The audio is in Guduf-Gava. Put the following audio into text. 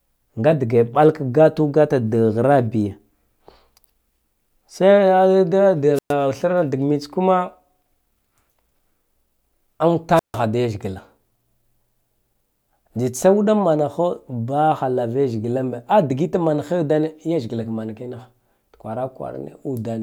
nga dige ɓalak gatugata da hra bi saiya yude da thre dag mits kuma unta naha da teshgla tsitsa uɗa mana ho daha lav leshglanbe a digite mana he udane leshghla manake ri ha mat kwarsh kwarane udan